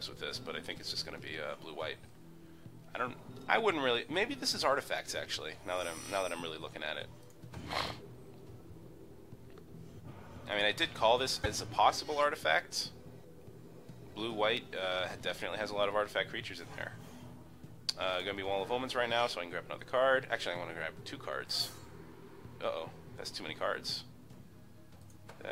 with this, but I think it's just going to be uh, blue-white. I don't. I wouldn't really. Maybe this is artifacts actually. Now that I'm now that I'm really looking at it. I mean, I did call this as a possible artifact. Blue white uh, definitely has a lot of artifact creatures in there. Uh, gonna be Wall of Omens right now, so I can grab another card. Actually, I want to grab two cards. Uh oh, that's too many cards. That